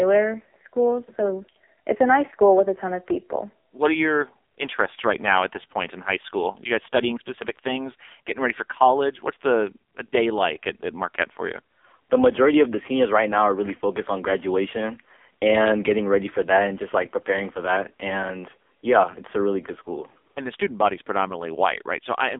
newer schools. So, it's a nice school with a ton of people. What are your interests right now at this point in high school? You guys studying specific things, getting ready for college? What's the a day like at, at Marquette for you? the majority of the seniors right now are really focused on graduation and getting ready for that and just like preparing for that. And yeah, it's a really good school. And the student body is predominantly white, right? So I am